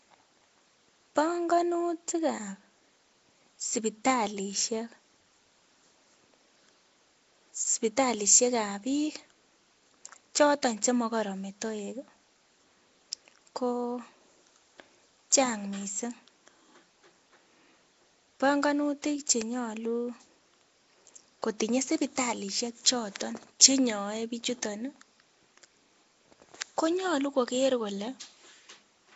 Bongunutik ab sipitalisiek, sipitalisiek ab biik choton chemokoron metoek ih ko chang missing, bongunutik chenyolu kotinye sipitalisiek choton chenyoe bichuton ih konyolu koker kole